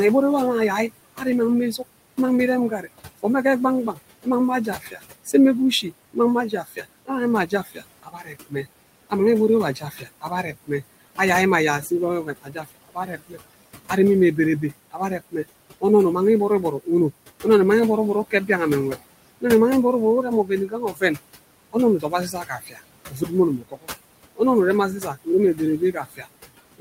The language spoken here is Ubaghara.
nnugor ighuru wo ayari ari man mme isuk amang mme irem ngari fumme ghe kpang kpang amang mme aje afia seme ghe oshi amang mme aje afia anug aman mme aje abhe areb mme amang igbune enwe aje afia abhe areb mme ayai mme ayai aje afia abhe areb mme aremi mme eberebe abhe areb mme onno nna mang igbura igburu unuk onno nnu man igburu igburu akeb mbian ame nkaled onno nnu mang igburu igburu urem oven iguha oven onno nnu toye aziza ke afia uvud mme mgumi gura onno aziza urem eberebe ke afia uwuk